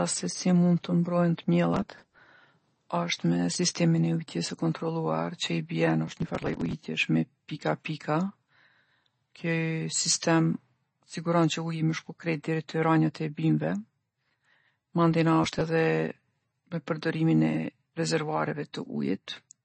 se si mund t'mbrohen t'mjellat osht me sistemin e ujitjes së kontrolluar, që i bjen, osht nifar llloj ujitjesh me pika pika. Ky sistem siguron që uji me shku krejt deri te rranjët e bimve. Mandena osht edhe me përdorimin e rezervuareve t'ujit.